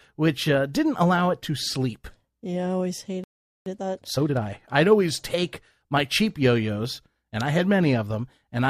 which uh, didn't allow it to sleep. Yeah, I always hated that. So did I. I'd always take my cheap yo yo's, and I had many of them, and